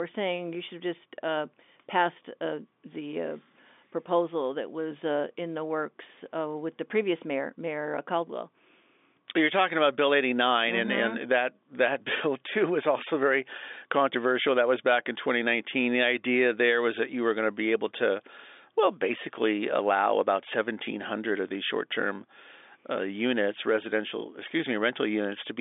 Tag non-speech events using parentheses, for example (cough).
saying you should have just uh, passed uh, the uh, proposal that was uh, in the works with the previous mayor, Mayor Caldwell. You're talking about Bill 89, mm-hmm. and, and that that (laughs) bill too was also very controversial. That was back in 2019. The idea there was that you were going to be able to, well, basically allow about 1,700 of these short-term uh, units, residential, excuse me, rental units to be